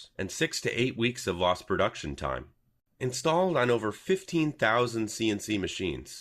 and six to eight weeks of lost production time. Installed on over 15,000 CNC machines,